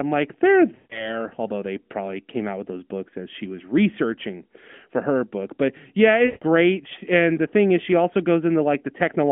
i'm like they're there although they probably came out with those books as she was researching for her book but yeah it's great and the thing is she also goes into like the technological